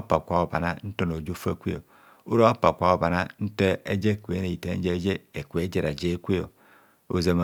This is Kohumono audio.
hopa kwa hobhana nta onor ojo fa kwe ora hopa kwa hobhana nta eje kubho ena itam je je kubho hejera je kwe ozama